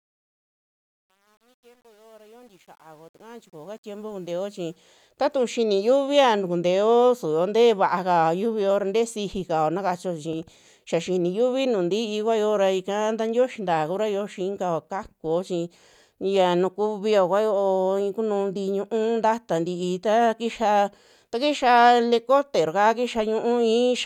nama mi tiempo yo'o ra, yotii xaa koo taka chi kooka tiempo kunteo chi, tatu'u xini yuvia tukunteo su'uo tee vaka yuviyo ra te'e sixikao na kachio chi, xia xini yuvi nuju ntikua yo'o ra ika ntaa tioyi taa kura xiikao kakuo chi ya nu kuvio kua yo'o, i'i kunuu ti'i ñu'u ntata ntii ta kixa, ta kixa lekotero kixa ñu'u i'i